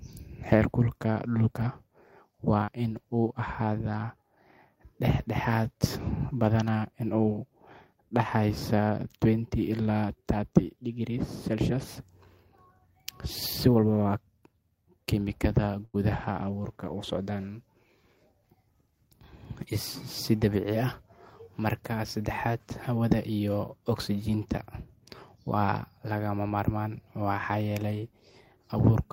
heerkulka dhulka waa in uu ahaadaa dhexdhexaad, badanaa inta u dhaxaysa twenty ilaa thirty degrees Celsius, si hawlaha kiimikada gudaha abuurka u socdaan si dabiici ah. Marka saddexaad, hawada iyo oksijiinta waa lagama maarmaan maxaa yeelay abuurku